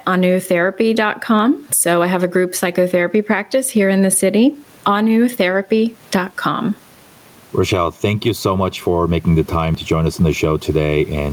anutherapy.com. So I have a group psychotherapy practice here in the city, anutherapy.com. Ruschelle, thank you so much for making the time to join us in the show today and